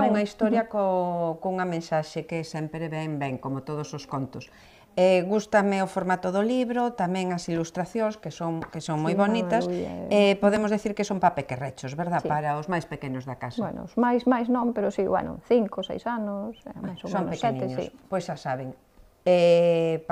unha historia co, cunha mensaxe que sempre ben ben, como todos os contos. Eh, gústame o formato do libro, tamén as ilustracións que son que son moi sí, bonitas. Eh. eh, podemos decir que son pa pequerrechos, verdad? Sí. Para os máis pequenos da casa. Bueno, os máis máis non, pero si, sí, bueno, 5, 6 anos, eh, máis ou menos 7, si. Pois xa saben eh,